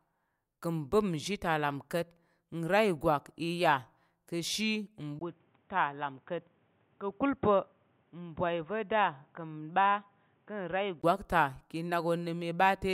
ka̱ bəp nzhi ta là n ka̱t nra ìgwak iya ka̱ shi mbut ta lam ka̱t ka̱kul pa̱ mbwai va̱ nda ka̱ ɓa ka̱ nra ìgwak ta ka̱ nak unəm i ɓa te